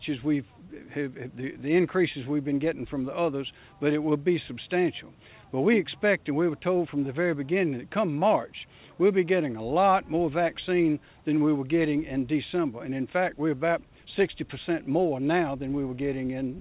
as we've, have, the, the increases we've been getting from the others, but it will be substantial. But we expect, and we were told from the very beginning, that come March, we'll be getting a lot more vaccine than we were getting in December. And in fact, we're about 60% more now than we were getting in